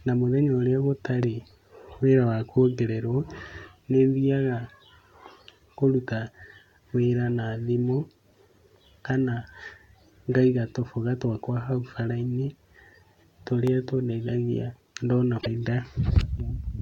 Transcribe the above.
Namũthenya ũrĩa gũtarĩ wĩra wa kwongererwo. Nĩ thiaga kũruta wĩra na thimũ kana ngaiga tũboga twakwa hau bara-inĩ tũrĩa tũndeithagia ndona bainda.